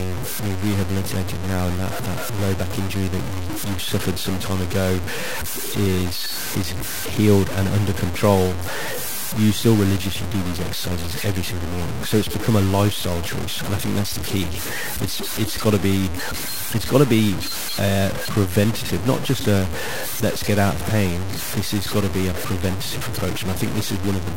you're rehabilitated now and that that low back injury that you you suffered some time ago is is healed and under control, you still religiously do these exercises every single morning. So it's become a lifestyle choice, and I think that's the key. It's it's got to be it's got to be uh, preventative, not just a let's get out of pain this has got to be a preventative approach and i think this is one of the